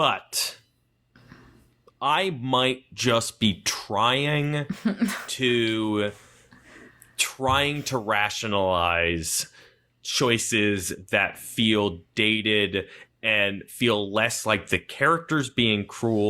but i might just be trying to trying to rationalize choices that feel dated and feel less like the characters being cruel